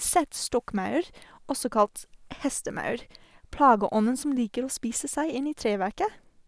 sett stokkmaur, også kalt hestemaur, plageånden som liker å spise seg inn i treverket?